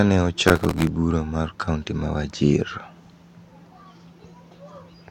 ne ochako gi Bura mar kaonti ma Wajir.